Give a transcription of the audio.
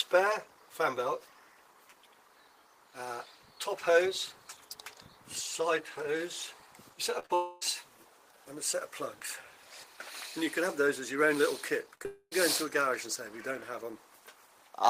spare fan belt, uh, top hose, side hose, set of points, and a set of plugs. And you can have those as your own little kit, because go into a garage and say, we don't have them.